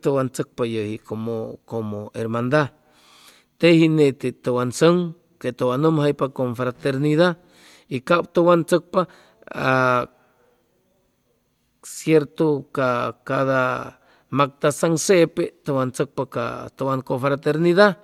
tʉwan tzʉcpa yʉji como como hermandad teji nete tʉwan sʉŋ que tʉwan nʉmjaypa confraternidad y cap tʉwan tzʉcpa a ciertʉ cada mactazaŋ sepe tʉwan tzʉcpa ca tʉwan confraternida